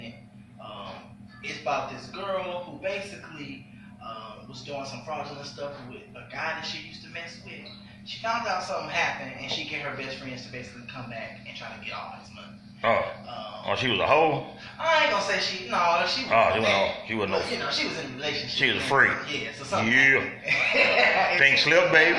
it. Um, it's about this girl who basically um, was doing some fraudulent stuff with a guy that she used to mess with. She found out something happened, and she get her best friends to basically come back and try to she was a hoe? I ain't gonna say she. No, she. Was oh, she wasn't. she wasn't. No, you know, she was in a relationship. She was a freak. Yeah, so something. Yeah. Pink slip, baby.